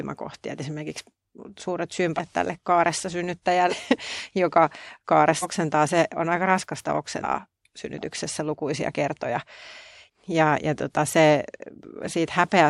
yhtymäkohtia. Et esimerkiksi suuret sympatiat tälle kaaressa synnyttäjälle, joka kaaressa oksentaa. Se on aika raskasta oksentaa synnytyksessä lukuisia kertoja. Ja, ja tota se, siitä häpeästä